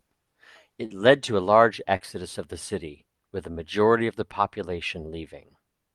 It led to a large exodus of the city, with a majority of the population leaving.